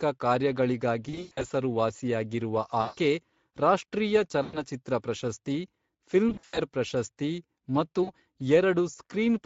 ಕಾರ್ಯಗಳಿಗಾಗಿ ಹೆಸರುವಾಸಿಯಾಗಿರುವ ಆಕೆ ರಾಷ್ಟ್ರೀಯ ಚಲನಚಿತ್ರ ಪ್ರಶಸ್ತಿ, ಫಿಲ್ಮ್ಫೇರ್ ಪ್ರಶಸ್ತಿ ಮತ್ತು ಎರಡು ಸ್ಕ್ರೀನ್